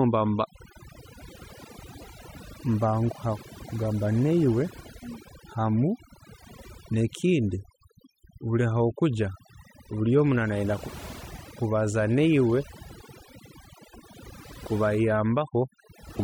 nibanguha kugamba naiwe hamu n'ekindi buri ahu okujya buri omu naaba nayenda kubaza naiwe kubayambaho